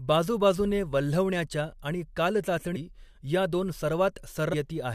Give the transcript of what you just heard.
बाजूबाजूने वल्हवण्याच्या आणि कालचाचणी या दोन सर्वात सर्रास शर्यती